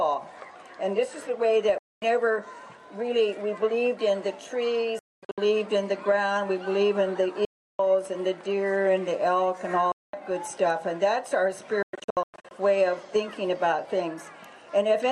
And this is the way that never really, we believed in the trees, we believed in the ground, we believe in the eagles and the deer and the elk and all that good stuff. And that's our spiritual way of thinking about things. And if